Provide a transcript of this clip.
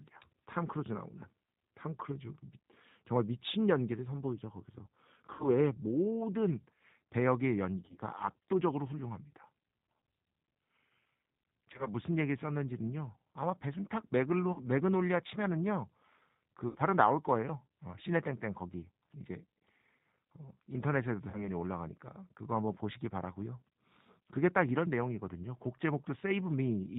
탐 크루즈 나오는 탐 크루즈 미, 정말 미친 연기를 선보이죠 거기서 그 외에 모든 배역의 연기가 압도적으로 훌륭합니다. 제가 무슨 얘기를 썼는지는요 아마 배순탁 매글로 매그놀리아 치면은요 그 바로 나올 거예요 어, 시네땡땡 거기 이제 어, 인터넷에도 당연히 올라가니까 그거 한번 보시기 바라고요. 그게 딱 이런 내용이거든요. 곡 제목도 Save Me이기는